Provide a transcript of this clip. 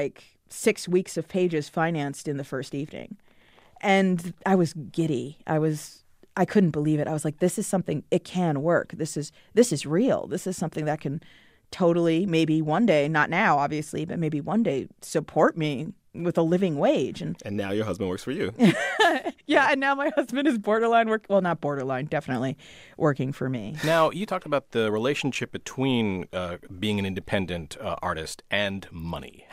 like six weeks of pages financed in the first evening. And I was giddy. I was I couldn't believe it. I was like, this is something it can work. This is this is real. This is something that can totally maybe one day, not now obviously, but maybe one day support me with a living wage. And, and now your husband works for you. yeah, and now my husband is borderline work. Well, not borderline, definitely working for me. Now you talked about the relationship between uh, being an independent uh, artist and money.